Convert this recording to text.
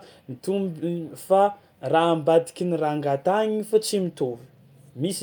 ny tombon- fa raha ambadiky ny raha angatahigny fao tsy mitovy, misy